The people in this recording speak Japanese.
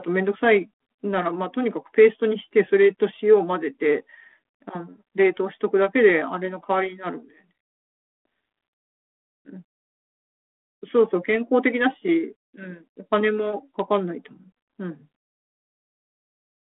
とめんどくさいなら、まあ、とにかくペーストにして、それと塩を混ぜて、あの、冷凍しとくだけで、あれの代わりになるんだよね。そうそう、健康的だし、うん、お金もかかんないと思う。うん、